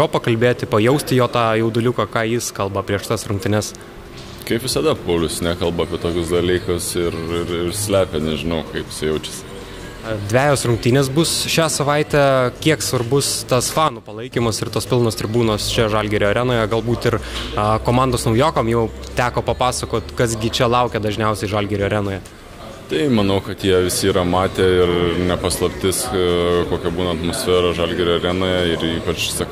juo pakalbėti, pajausti jo tą jauduliuką, ką jis kalba prieš tas rungtynes. Kaip visada, Paulius nekalba apie tokius dalykus ir, ir, ir slepia, nežinau, kaip jis jaučiasi. Dvejos rungtynės bus šią savaitę, kiek svarbus tas fanų palaikymas ir tos pilnos tribūnos čia Žalgerio arenoje, galbūt ir a, komandos naujokam jau teko papasakot, kasgi čia laukia dažniausiai Žalgerio arenoje. Tai manau, kad jie visi yra matę ir nepaslaptis, e, kokia būna atmosfera Žalgerio arenoje ir ypač sakau,